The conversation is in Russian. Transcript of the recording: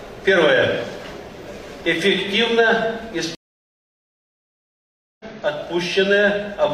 Первое. Эффективно отпущенная